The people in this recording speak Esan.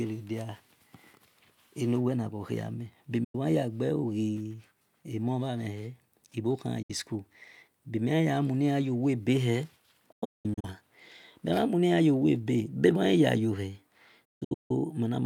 ogageladi aivo wenavo hiamiobiganaye gaogiomo vemini ivohuayi school bimehiye munlipa yowaebehi ohiyen mevimuniya yowaeba oagayayohi so mina